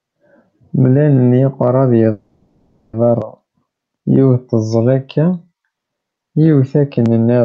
Mlalen yiqerra d yiḍarren yiwet teẓẓel aka, yiwet akken nniḍen.